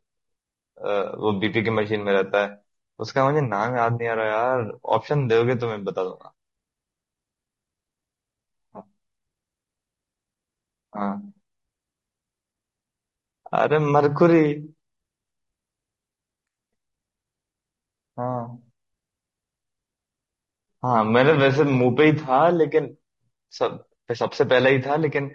अ, वो बीपी की मशीन में रहता है उसका मुझे नाम याद नहीं आ रहा यार ऑप्शन दोगे तो मैं बता दूंगा हाँ अरे मरकुरी हाँ हाँ मैंने वैसे मुंह पे ही था लेकिन सब सबसे पहले ही था लेकिन